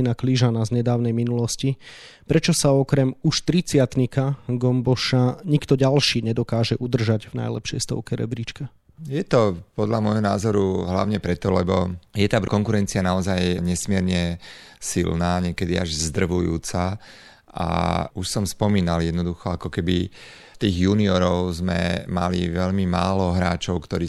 kližana z nedávnej minulosti. Prečo sa okrem už 30 Gomboša nikto ďalší nedokáže udržať v najlepšej stovke rebríčka? Je to podľa môjho názoru hlavne preto, lebo je tá konkurencia naozaj nesmierne silná, niekedy až zdrvujúca a už som spomínal jednoducho ako keby tých juniorov sme mali veľmi málo hráčov, ktorí